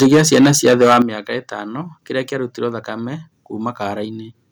gĩa ciana cia thĩ wa mĩaka ĩtano kĩrĩa kĩarutirwo thakame kuuma kaara inĩ